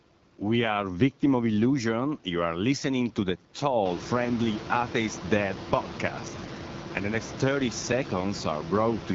We are Victim of Illusion. You are listening to the Tall, Friendly Atheist Dad podcast. And the next 30 seconds are brought to